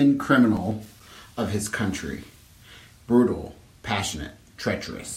woman-criminal of his country — brutal, passionate, treacherous.